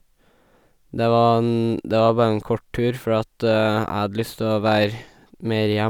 det var en Det var bare en kort tur fordi at jeg hadde lyst å være mer hjemme.